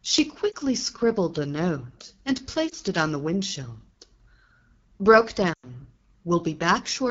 She quickly scribbled a note and placed it on the windshield. Broke down. Will be back